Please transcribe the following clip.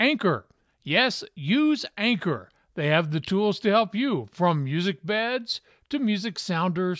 Anchor. Yes, use Anchor. They have the tools to help you from music beds to music sounders